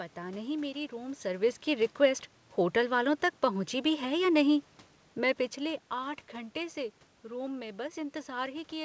पता नहीं मेरी रूम सर्विस की रिक्वेस्ट होटल वालों तक पहुँची भी है या नहीं। मैं पिछले आठ घंटे से रूम में बस इंतज़ार ही किए